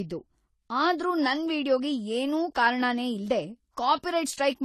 ಆದ್ರೂ ನನ್ ವೀಡಿಯೊಗೆ ಏನೂ ಕಾರಣನೇ ಇಲ್ದೇ ಕಾಪಿರೈಟ್ ಸ್ಟ್ರೈಕ್‌